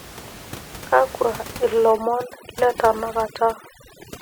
kakwa lomon letenakata